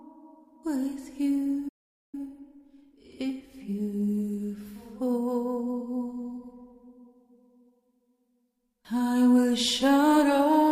with you if you fall. I will show.